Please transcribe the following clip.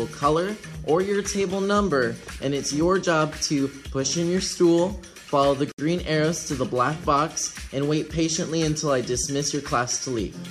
color or your table number, and it's your job to push in your stool, follow the green arrows to the black box, and wait patiently until I dismiss your class to leave.